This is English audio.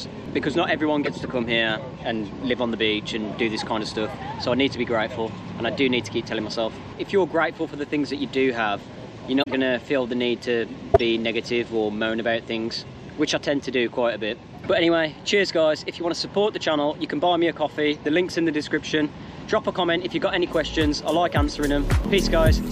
because not everyone gets to come here and live on the beach and do this kind of stuff. So I need to be grateful and I do need to keep telling myself. If you're grateful for the things that you do have, you're not gonna feel the need to be negative or moan about things, which I tend to do quite a bit. But anyway, cheers guys. If you wanna support the channel, you can buy me a coffee. The link's in the description. Drop a comment if you've got any questions. I like answering them. Peace guys,